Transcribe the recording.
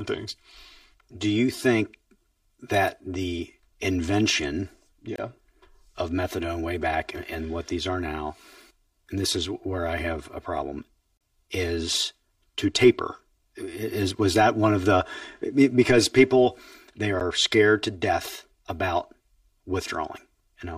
things. Do you think that the invention yeah. of methadone way back and what these are now, and this is where I have a problem, is to taper? is was that one of the because people they are scared to death about withdrawing, you know,